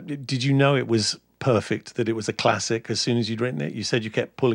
did you know it was perfect, that it was a classic as soon as you'd written it? You said you kept pulling